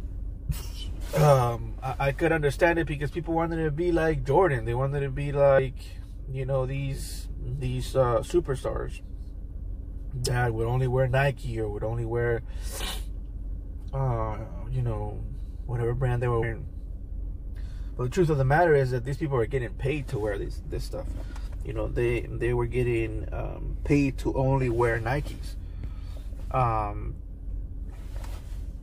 um, I, I, could understand it because people wanted to be like Jordan. They wanted to be like, you know, these these uh, superstars that would only wear Nike or would only wear, uh, you know, whatever brand they were wearing. But the truth of the matter is that these people are getting paid to wear this this stuff. You know, they they were getting um, paid to only wear Nikes. Um,